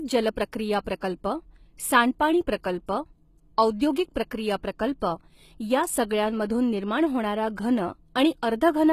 जल प्रक्रिया प्रकल्प सांडपाणी प्रकल्प औद्योगिक प्रक्रिया प्रकल्प या सगळ्यांमधून निर्माण होणारा घन आणि अर्धघन